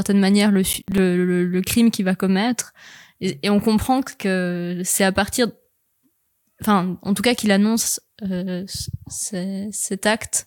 certaine manière le, le, le, crime qu'il va commettre. Et, on comprend que c'est à partir, enfin en tout cas qu'il annonce euh, cet acte